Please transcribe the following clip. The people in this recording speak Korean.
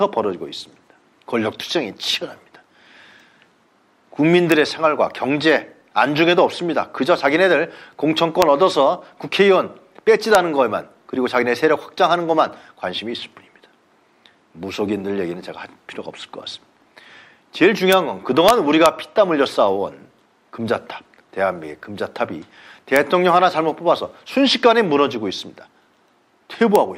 벌어지고 있습니다. 권력 투쟁이 치열합니다. 국민들의 생활과 경제 안중에도 없습니다. 그저 자기네들 공천권 얻어서 국회의원 뺏지다는 거만 그리고 자기네 세력 확장하는 것만 관심이 있을 뿐입니다. 무속인들 얘기는 제가 할 필요가 없을 것 같습니다. 제일 중요한 건 그동안 우리가 피땀 흘려 쌓아온 금자탑, 대한민국의 금자탑이 대통령 하나 잘못 뽑아서 순식간에 무너지고 있습니다. 퇴보하고